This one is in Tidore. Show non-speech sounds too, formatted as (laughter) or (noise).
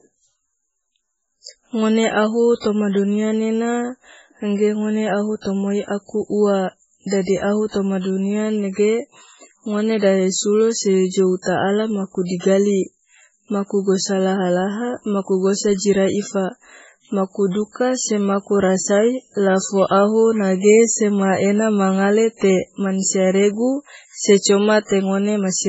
(noise) ngone ahu toma dunia nena engge ngone ahu tomoi aku ua, dadi ahu toma dunia ne ge ngone dahe sulo se jou taala maku digali, maku gosa laha-laha maku gosa jira ifa, maku duka se maku (noise) rasai la fo ahu nage sema ena ma ngale te mansia regu se coma te ngone